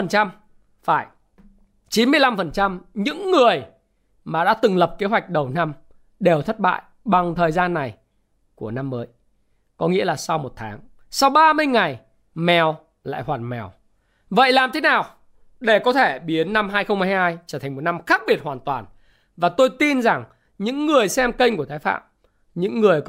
phải 95% những người mà đã từng lập kế hoạch đầu năm đều thất bại bằng thời gian này của năm mới. Có nghĩa là sau một tháng, sau 30 ngày, mèo lại hoàn mèo. Vậy làm thế nào để có thể biến năm 2022 trở thành một năm khác biệt hoàn toàn? Và tôi tin rằng những người xem kênh của Thái Phạm, những người có